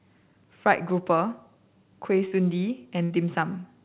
Fried Grouper Kuih Suji and Dim Sum